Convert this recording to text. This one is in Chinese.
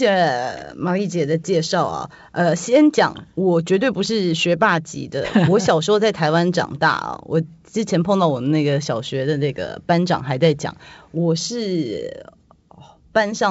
谢毛艺姐的介绍啊，呃，先讲我绝对不是学霸级的，我小时候在台湾长大啊，我之前碰到我们那个小学的那个班长还在讲，我是班上